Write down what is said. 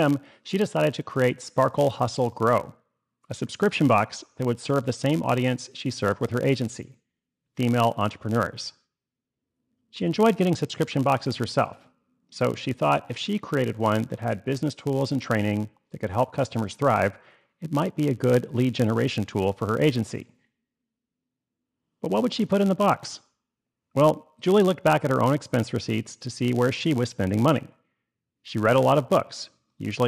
whim, she decided to create Sparkle Hustle Grow, a subscription box that would serve the same audience she served with her agency female entrepreneurs. She enjoyed getting subscription boxes herself, so she thought if she created one that had business tools and training that could help customers thrive, it might be a good lead generation tool for her agency but what would she put in the box? Well, Julie looked back at her own expense receipts to see where she was spending money. She read a lot of books, usually